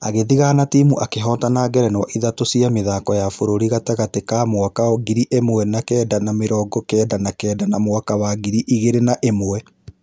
Agĩthigana timũ ĩkĩhotana ngerenwa ithatũ cia mĩthako ya bũrũri gatagatĩ wa mwaka ngiri imwe na kenda na mĩrongo kenda na kenda na mwaka wa ngiri igĩrĩ na ĩmwe.